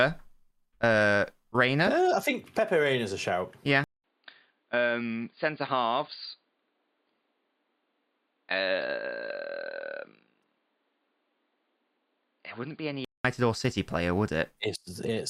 Uh, Reina. Uh, I think Pepe Reina's a shout. Yeah. Um, centre halves. Uh, it wouldn't be any United or City player, would it? It's it's